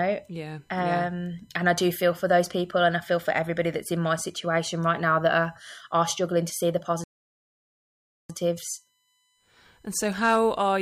know yeah um yeah. and i do feel for those people and i feel for everybody that's in my situation right now that are are struggling to see the positives and so, how are